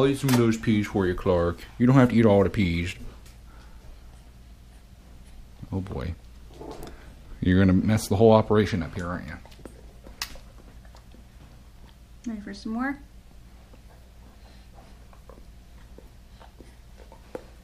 eat some of those peas for you, Clark. You don't have to eat all the peas. Oh boy. You're gonna mess the whole operation up here, aren't you? Ready for some more?